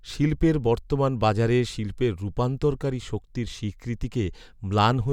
শিল্পের বর্তমান বাজারে শিল্পের রূপান্তরকারী শক্তির স্বীকৃতিকে ম্লান